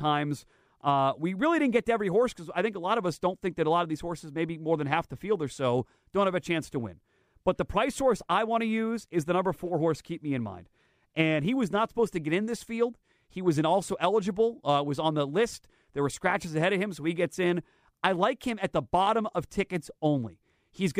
times. Uh, we really didn't get to every horse because I think a lot of us don't think that a lot of these horses, maybe more than half the field or so, don't have a chance to win. But the price horse I want to use is the number four horse, Keep Me in Mind and he was not supposed to get in this field. He was an also eligible, uh, was on the list. There were scratches ahead of him, so he gets in. I like him at the bottom of tickets only. He's going